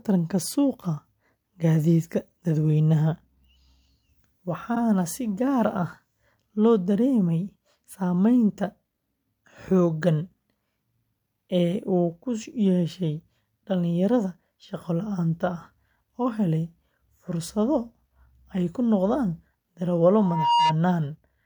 tartanka suuqa gaadiidka dadweynaha, waxaana si gaar ah loo dareemay saameynta togan ee uu ku yeeshay dhalinyarada shaqo la'aanta ah oo helay fursado ay ku noqdaan darawallo madax-bannaan,